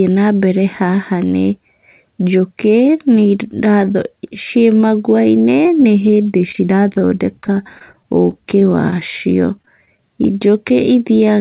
nambere haha nĩ njũkĩ cimagua-inĩ, nĩ hĩndĩ cirathondeka ũkĩ wacio. Njũkĩ ithiaga